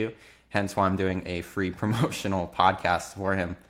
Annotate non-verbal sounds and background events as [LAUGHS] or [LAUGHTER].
Hence why I'm doing a free [LAUGHS] promotional podcast for him